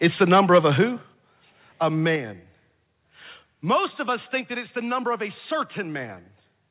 it's the number of a who? A man. Most of us think that it's the number of a certain man,